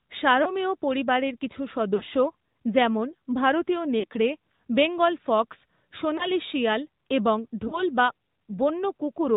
সারমেয় পরিবারের কিছু সদস্য যেমন ভারতীয় নেকড়ে, বেঙ্গল ফক্স, সোনালি শিয়াল এবং ঢোল বা বন্য কুকুরও